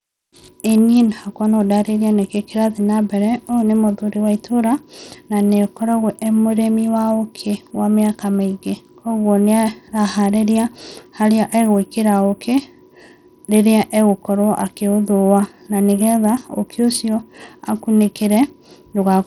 ĩĩ niĩ hakwa no ndarĩrie nĩkĩĩ kĩrathiĩ nambere. Ũyũ nĩ mũthuri wa itũũra, na nĩ akoragwo e mũrĩmi wa ũkĩ, wa mĩaka mĩingĩ. Koguo nĩ araharĩria, harĩa egũĩkĩra ũkĩ, rĩrĩa egũkorwo akĩũthũa. Na nĩgetha ũkĩ ũcio akunĩkĩre ndũgakorwo,